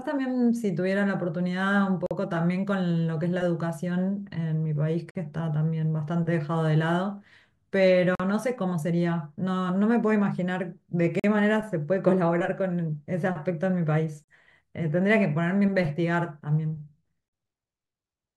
también si tuviera la oportunidad un poco también con lo que es la educación en mi país, que está también bastante dejado de lado, pero no sé cómo sería, no, no me puedo imaginar de qué manera se puede colaborar con ese aspecto en mi país. Eh, tendría que ponerme a investigar también.